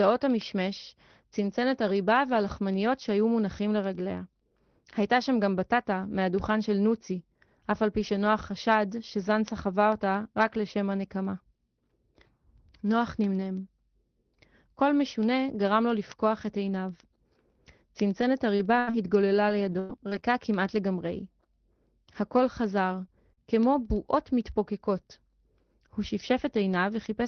המשמש, צנצנת הריבה והלחמניות שהיו מונחים לרגליה. הייתה שם גם בטטה מהדוכן של נוצי, אף על פי שנוח חשד שזן סחבה אותה רק לשם הנקמה. נוח נמנם. כל משונה גרם לו לפקוח את עיניו. צנצנת הריבה התגוללה לידו, ריקה כמעט לגמרי. הקול חזר, כמו בועות מתפוקקות, הוא שפשף את עיניו וחיפש את